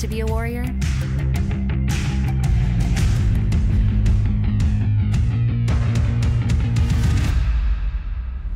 to be a warrior?